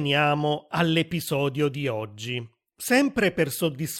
veniamo all'episodio di oggi. Sempre per soddisfare